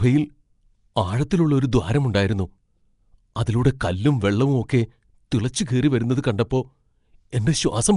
ഗുഹയിൽ ആഴത്തിലുള്ള ഒരു ദ്വാരമുണ്ടായിരുന്നു, അതിലൂടെ കല്ലും വെള്ളവും ഒക്കെ തിളച്ചുകേറിവരുന്നത് കണ്ടപ്പോ എൻ്റെ ശ്വാസം